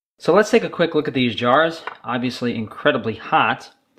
So let's take a quick look at these jars. Obviously incredibly hot,